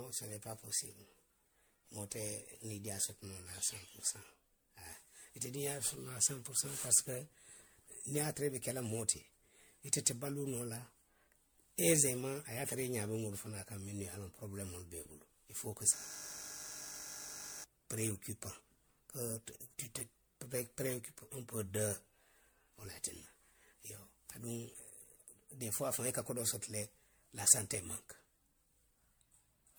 se nee paa posibulu. Moo te niidiiyaa soto noo la a saŋ puru saŋ., haa. Ite niŋ i ye a soto aa saŋ puru saŋ, parisiko, niŋ a ye a tara i be ke la moo ti, ite te baluu noo la eesemaŋ a ye a tara i ňaa be moolu fanaŋ kaŋ minnu ye a loŋ poroobulemoolu be i bulu. Ili foo ko saa perewokupaŋ poo, ti ite. teree oŋ poo dee, wo le ye a tinna. Iyoo aduŋ dee fuwaa faŋ. i ka kodoo soto le, laa santee manku